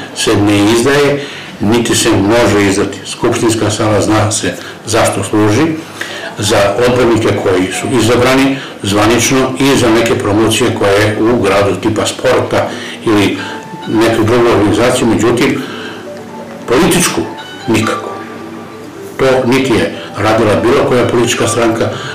se ne izdaje niti se može izdati. Skupštinska sala zna se zašto služi, za odbornike koji su izabrani zvanično i za neke promocije koje u gradu tipa sporta ili neku drugu organizaciju, međutim, političku nikako. To niti je radila bilo koja politička stranka,